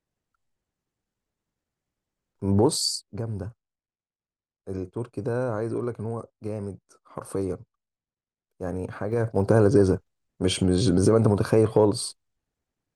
بص جامده التركي ده عايز اقول لك ان هو جامد حرفيا يعني حاجه في منتهى اللذاذه مش مش مش زي ما انت متخيل خالص